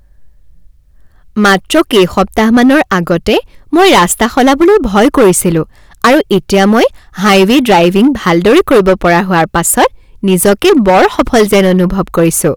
মাত্ৰ কেইসপ্তাহমানৰ আগতে মই ৰাস্তা সলাবলৈ ভয় কৰিছিলোঁ আৰু এতিয়া মই হাইৱে' ড্ৰাইভিঙ ভালদৰে কৰিব পৰাৰ হোৱাৰ পাছত নিজকে বৰ সফল যেন অনুভৱ কৰিছোঁ!